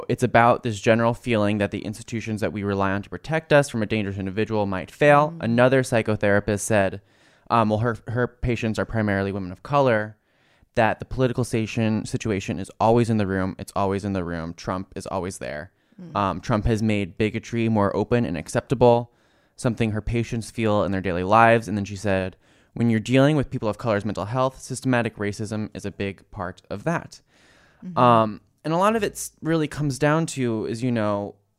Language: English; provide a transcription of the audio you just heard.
"It's about this general feeling that the institutions that we rely on to protect us from a dangerous individual might fail." Mm-hmm. Another psychotherapist said um, well, her, her patients are primarily women of color, that the political station, situation is always in the room. It's always in the room. Trump is always there. Mm. Um, Trump has made bigotry more open and acceptable, something her patients feel in their daily lives. And then she said, when you're dealing with people of color's mental health, systematic racism is a big part of that. Mm-hmm. Um, and a lot of it really comes down to, is, you know,